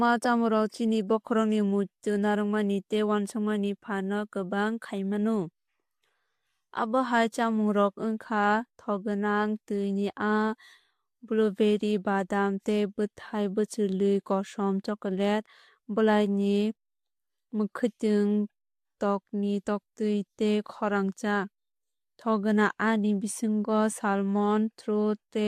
chamungrok chini bokhrokni muitu narwwkmani tei uansukmani fan no kwbang khai mano. Amo hai chamung rok ongkha thokgwnang tui ni aa blueberry badam tei bwthai bwchwlwui kosom chocolate blai ni mwkhwuitwng tokni toktui tei kwkhrang cha. Thokgwnang aa ni bisingo salmon trout